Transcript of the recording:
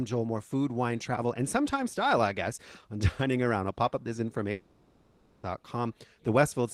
Joel Moore, food, wine, travel, and sometimes style, I guess, on Dining Around. I'll pop up this information diningaround.com. The Westfield